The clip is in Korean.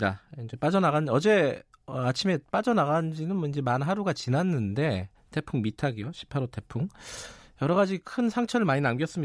이제 빠져나간 어제 어, 아침에 빠져나간지는 뭐지만 하루가 지났는데 태풍 미탁이요, 18호 태풍 여러 가지 큰 상처를 많이 남겼습니다.